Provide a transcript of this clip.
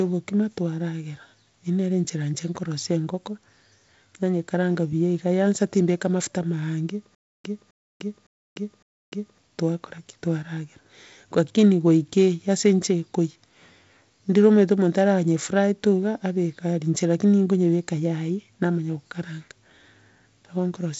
obokima, twaragera. Ere nere enchera inche nkorosia engoko, nanyekaranga buya iga yaansa, timbeka mafuta maange, twakora ki? Twaragera. Lakini goika eyie, ase inche ekoiyia, ndire omanyete omonto aranyefry tu iga abeke arie, inche lakini nkonyebeka yaiyia namanya kokaranga nabo nkorosia